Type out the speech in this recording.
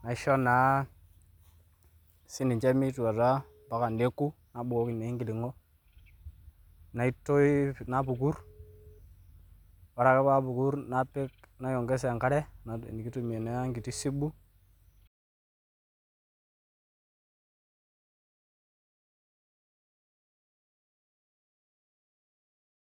naishoo naa sii ninche meitotua mpaka nekuu nabukoki na enkiring'o naitei napukur, ore ake paapukur napik naiongesa enkare nikitumie naa enkiti subuu.